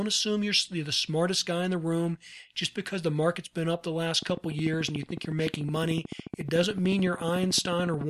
assume you're, you're the smartest guy in the room. Just because the market's been up the last couple years and you think you're making money, it doesn't mean you're Einstein or